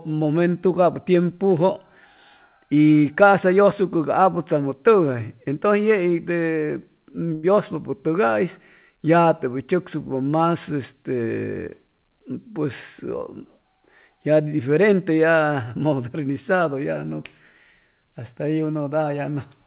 momentu capʉ tiempujʉ y ca'sa yʉsucʉ ca aputzamʉtʉgay entʉ yei te yʉspapʉtʉgais ya tep hʉy chʉcsucpam mas este pues ya difernte ya modernizadu